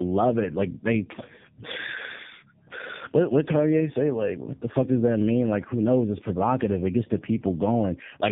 love it. Like they what what Kanye say? Like, what the fuck does that mean? Like, who knows? It's provocative. It gets the people going. Like